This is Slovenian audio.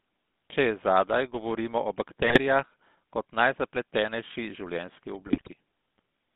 Če je zadaj, govorimo o bakterijah kot najzapletenejši življenjski obliki.